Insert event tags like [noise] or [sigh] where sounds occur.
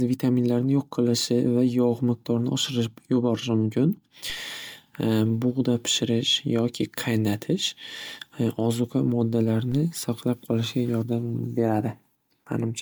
vitaminlarni yo'q qilishi va yog' miqdorini oshirib yuborishi mumkin. [hesitation] Bug'da pishirish yoki qaynatish [hesitation] ozuqa moddalarini saqlab qolishiga yordam beradi manimcha.